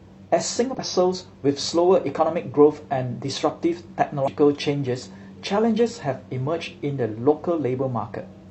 as Singapore wrestles with slower economic growth and disruptive technological changes challenges have emerged in the local labour market